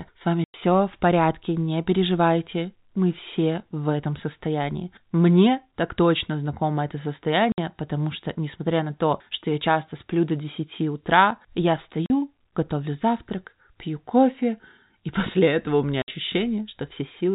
с вами все в порядке, не переживайте, мы все в этом состоянии. Мне так точно знакомо это состояние, потому что, несмотря на то, что я часто сплю до 10 утра, я встаю, готовлю завтрак, пью кофе, и после этого у меня ощущение, что все силы